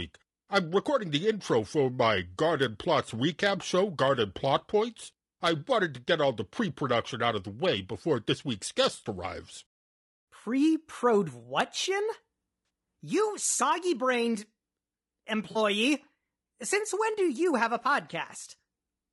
week. I'm recording the intro for my Garden Plots recap show, Garden Plot Points. I wanted to get all the pre production out of the way before this week's guest arrives. Pre prod whatchin? You soggy brained employee. Since when do you have a podcast?